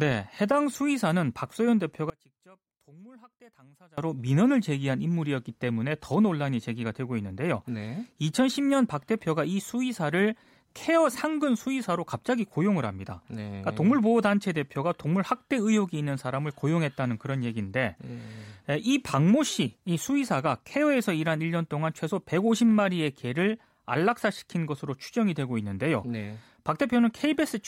네. 해당 수의사는 박소연 대표가 직접 동물 학대 당사자로 민원을 제기한 인물이었기 때문에 더 논란이 제기가 되고 있는데요. 네. 2010년 박 대표가 이 수의사를 케어 상근 수의사로 갑자기 고용을 합니다. 네. 그러니까 동물보호단체 대표가 동물 학대 의혹이 있는 사람을 고용했다는 그런 얘기인데 네. 이 박모 씨, 이 수의사가 케어에서 일한 1년 동안 최소 150마리의 개를 안락사시킨 것으로 추정이 되고 있는데요. 네. 박 대표는 KBS